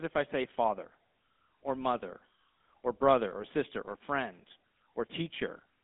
if I say father or mother or brother or sister or friend or teacher